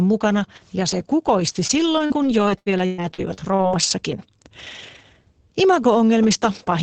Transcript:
mukana ja se kukoisti silloin, kun joet vielä jäätyivät Roomassakin – Imago-ongelmista pahin